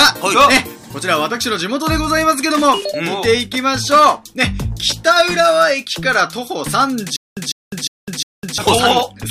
た、はいね、こちら私の地元でございますけども、見ていきましょうね北浦和駅から徒歩35歩